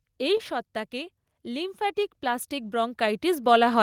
এই সত্তাকে lymphatic plastic bronchitis বলা হয়।